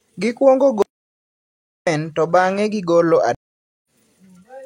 Gikwongo ang`wen to bang`e gigolo